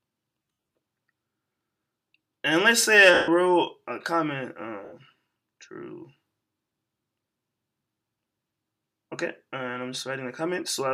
And let's say wrote a comment, uh, true. Okay, and I'm just writing a comment, so I'll